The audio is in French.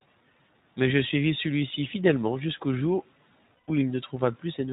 Mais je suivis celui-ci fidèlement jusqu'au jour où il ne trouva plus sa